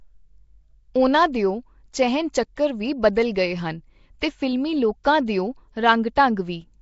ਉਹਨਾਂ ਦਿਓ ਚਿਹਨ-ਚੱਕਰ ਵੀ ਬਦਲ ਗਏ ਹਨ, ਤੇ ਫ਼ਿਲਮੀ ਲੋਕਾਂ ਦਿਓ ਰੰਗ-ਢੰਗ ਵੀ.